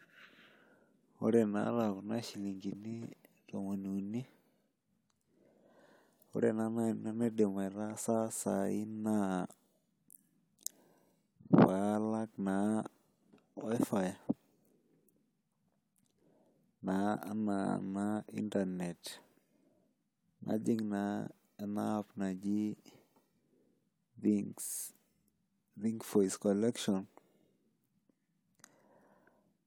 Ore naata kunabshilingini tomoniuni ,ore na nanu enaidim aitaasa sai na paalak na wifi na ana internet najing ena app naji think voice collection